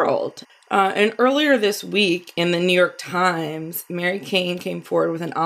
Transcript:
world. Uh, and earlier this week in the New York Times, Mary Cain came forward with an